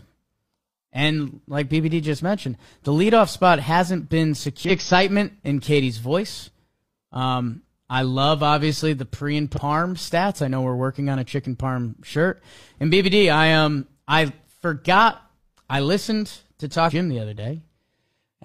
And like BBD just mentioned, the leadoff spot hasn't been secured excitement in Katie's voice. Um, I love obviously the pre and parm stats. I know we're working on a chicken parm shirt. And BBD, I um I forgot I listened to Talking gym the other day,